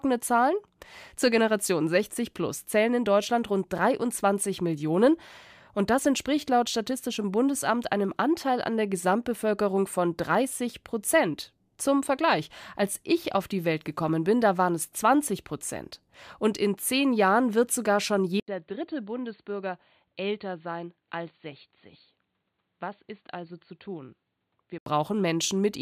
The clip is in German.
Zahlen. Zur Generation 60 plus zählen in Deutschland rund 23 Millionen. Und das entspricht laut Statistischem Bundesamt einem Anteil an der Gesamtbevölkerung von 30 Prozent. Zum Vergleich, als ich auf die Welt gekommen bin, da waren es 20 Prozent. Und in zehn Jahren wird sogar schon jeder dritte Bundesbürger älter sein als 60. Was ist also zu tun? Wir brauchen Menschen mit